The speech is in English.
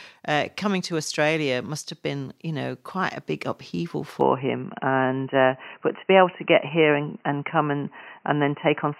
uh, coming to Australia must have been, you know, quite a big upheaval for him. And uh, but to be able to get here and, and come and and then take on